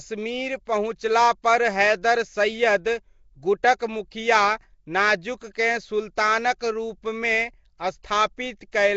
कश्मीर पहुँचलापर हैदर सैय्यद गुटक मुखिया नाज़ुककेँ सुल्तानक रूपमे स्थापित